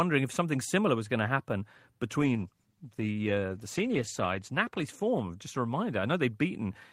wondering if something similar was going to happen between the uh, the senior sides, Napoli's form, just a reminder. I know they've beaten